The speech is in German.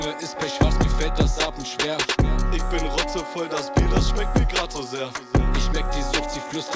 ist pechweiß fällt das Atmen schwer. Ich bin rotzevoll, das Bier, das schmeckt mir grad so sehr. Ich schmeck die Sucht, sie flüstert